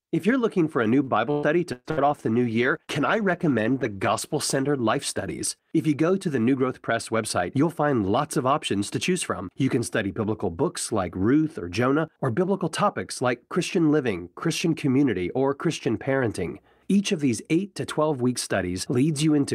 If you're looking for a new Bible study to start off the new year, can I recommend the Gospel Centered Life Studies? If you go to the New Growth Press website, you'll find lots of options to choose from. You can study biblical books like Ruth or Jonah, or biblical topics like Christian living, Christian community, or Christian parenting. Each of these 8 to 12 week studies leads you into